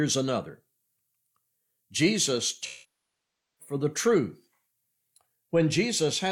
Here's another. Jesus the truth. When Jesus had